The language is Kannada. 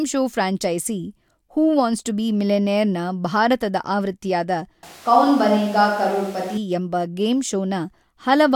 show franchise, who wants to be millionaire ನ ಭಾರತದ ಆವೃತ್ತಿಯಾದ ಕೌನ್ ಬನೇಗಾ ಕರೋಡ್‌ಪತಿ ಎಂಬ ಗೇಮ್ ಶೋನ ಹಲವಾರು